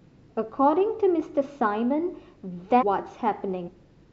according to Mister Simon that's what's happening